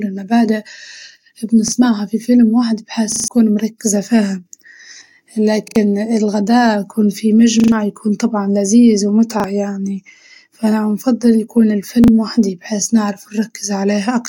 المبادئ، بنسمعها في فيلم واحد بحيس كون مركزة فيها، لكن الغداء يكون في مجمع يكون طبعاً لزيز ومتعة يعني، فأنا أفضل يكون الفيلم وحدي بحيس نعرف نركزوا عليها